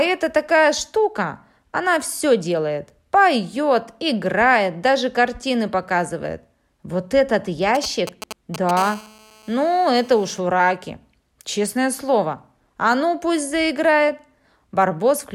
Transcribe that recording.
это такая штука. Она все делает. Поет, играет, даже картины показывает. Вот этот ящик? Да. Ну, это уж ураки. Честное слово. А ну, пусть заиграет. Барбос